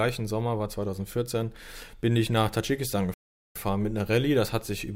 gleichen Sommer, war 2014, bin ich nach Tadschikistan gefahren mit einer Rallye. Das hat sich